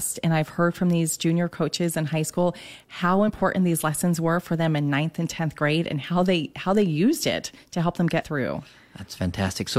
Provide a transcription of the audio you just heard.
and I've heard from these junior coaches in high school how important these lessons were for them in ninth and tenth grade, and how they how they used it to help them get through. That's fantastic. So,